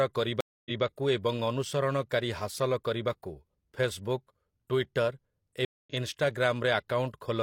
କରିବାକୁ ଏବଂ ଅନୁସରଣକାରୀ ହାସଲ କରିବାକୁ ଫେସ୍‌ବୁକ୍‌, ଟ୍ୱିଟର୍, ଇନ୍‌ଷ୍ଟାଗ୍ରାମ୍‌ରେ ଆକାଉଣ୍ଟ